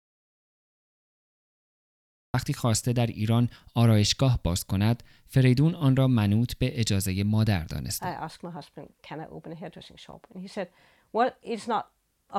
وقتی خواسته در ایران آرایشگاه باز کند فریدون آن را منوط به اجازه مادر دانست.